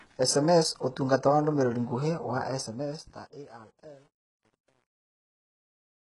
SMS Ũtungata wa Ndũmĩrĩri Nguhĩ wa SMSTaRL Kũruta na gĩkĩro kĩega